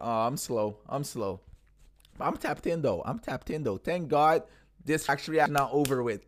Oh, I'm slow. I'm slow. I'm tapped in though. I'm tapped in though. Thank God this reaction now over with.